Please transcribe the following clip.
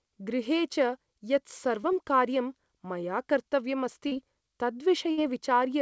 गृहे च यत् सर्वं कार्यं मया कर्तव्यम् अस्ति तद्विषये विचार्य